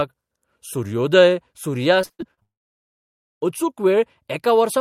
सुर्योदय, सुर्यास्त अचूक वेळ एका वर्सा